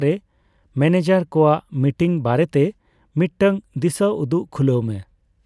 ᱨᱮ ᱢᱮᱱᱮᱡᱟᱨ ᱠᱚᱣᱟᱜ ᱢᱤᱴᱤᱝ ᱵᱟᱨᱮᱛᱮ ᱢᱤᱫᱴᱟᱝ ᱫᱤᱥᱟᱹᱩᱫᱩᱜ ᱠᱷᱩᱞᱟᱹᱣ ᱢᱮ